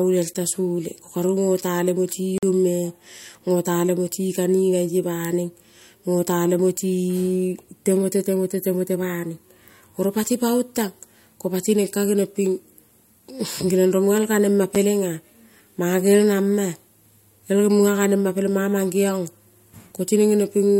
olial ta sole ko karu ngota lemo tiong me ngota lemo tikaningaie ngotalemo ti timote temote, temote pa neng. Oro pati pa ong tang, ko patineng ka geniong ping geniong rong munga gel ganema pelengea manga gel namaea. Gel monga nganema peleng manga mangeiong ea, kotineng ngeniong ping ngo